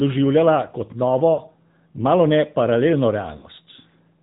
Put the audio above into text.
doživljala kot novo, malone paralelno realnost.